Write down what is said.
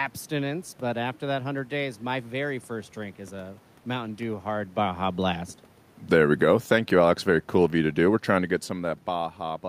abstinence, but after that hundred days, my very first drink is a Mountain Dew Hard Baja Blast. There we go. Thank you, Alex. Very cool of you to do. We're trying to get some of that Baja